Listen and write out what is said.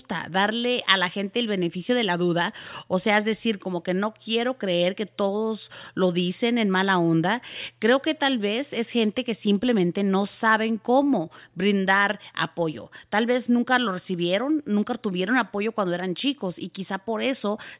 darle a la gente el beneficio de la duda, o sea, es decir, como que no quiero creer que todos lo dicen en mala onda, creo que tal vez es gente que simplemente no saben cómo brindar apoyo. Tal vez nunca lo recibieron, nunca tuvieron apoyo cuando eran chicos y quizá por eso